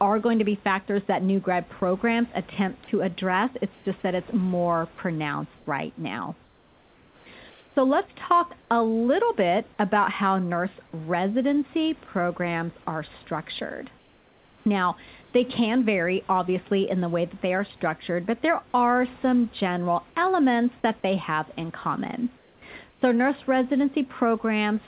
are going to be factors that new grad programs attempt to address. It's just that it's more pronounced right now. So let's talk a little bit about how nurse residency programs are structured. Now, they can vary, obviously, in the way that they are structured, but there are some general elements that they have in common. So, nurse residency programs